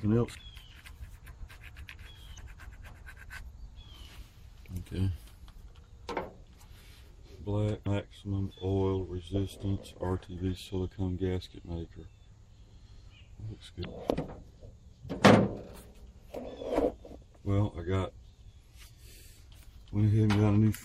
else. Okay. Black Maximum Oil Resistance RTV Silicone Gasket Maker. Looks Well, I got, went ahead and got a new